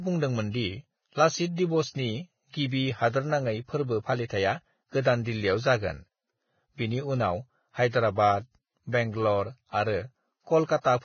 बुदोंमोनदि 'लाचित दिवस' नि गिबि हादोरनाङै फोरबो फालिथाया गोदान दिल्लिआव जागोन, बिनि उनाव हैदराबाद, बेंगलर आरो कलकाताफोरबादि